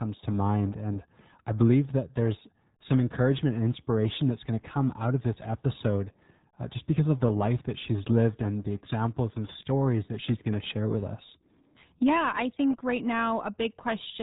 comes to mind. And I believe that there's some encouragement and inspiration that's going to come out of this episode uh, just because of the life that she's lived and the examples and stories that she's going to share with us. Yeah, I think right now a big